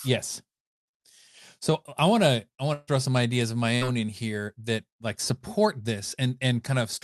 yes so I want to I want to throw some ideas of my own in here that like support this and and kind of